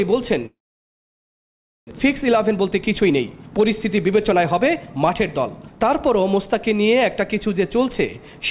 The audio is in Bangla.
বলছেন ফিক্স ইলেভেন বলতে কিছুই নেই পরিস্থিতি বিবেচনায় হবে মাঠের দল তারপরও মোস্তাকে নিয়ে একটা কিছু যে চলছে